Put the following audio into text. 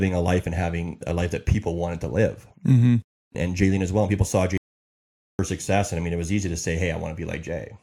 a life and having a life that people wanted to live. Mm-hmm. And Jaylene as well. And people saw Jaylene her success, and I mean, it was easy to say, "Hey, I want to be like Jay."